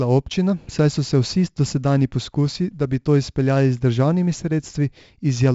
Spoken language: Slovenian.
občina, saj so se vsi dosedanji poskusi, da bi to izpeljali z državnimi sredstvi,